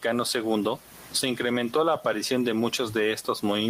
Segundo se incrementó la aparición de muchos de estos